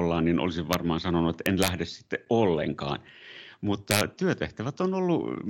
ollaan, niin olisin varmaan sanonut, että en lähde sitten ollenkaan. Mutta työtehtävät on ollut